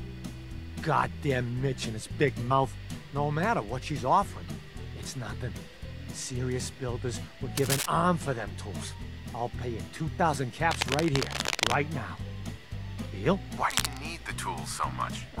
Goddamn Mitch and his big mouth. No matter what she's offering, it's nothing. Serious builders were given arm for them tools. I'll pay you 2,000 caps right here, right now. Deal? Why do you need the tools so much?